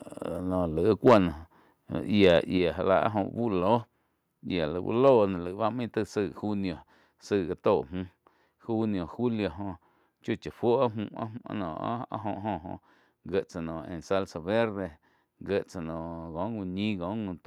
laig áh cuo noh yiá-yiá já la áh jóh úh ló yía laig úh lo noh laig báh main taig zaig junio zaig gá tóh müh junio, julio joh chiu cha fuo áh mü áh noh áh joh oh gíe tsá noh en salsa verde gie tsá noh có gaum ñi cóh jaum